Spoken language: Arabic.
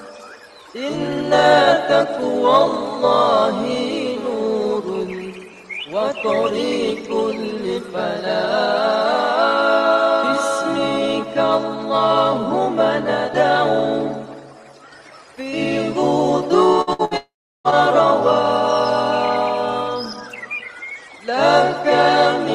إن تقوى الله نور وطريق لفلاح باسمك اللهم